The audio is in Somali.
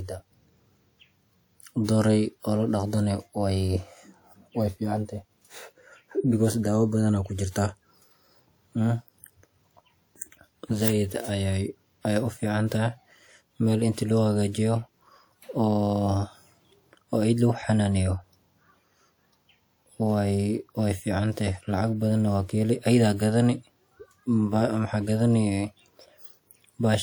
daawa badan ayaa kujiraa meel in lahagajiyo oo lagu daqdo waay